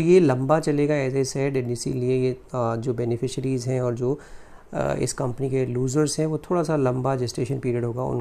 ये लंबा चलेगा एज ए सैड एंड इसीलिए ये जो बेनिफिशरीज़ हैं और जो इस कंपनी के लूजर्स हैं वो थोड़ा सा लंबा जस्टेशन पीरियड होगा उन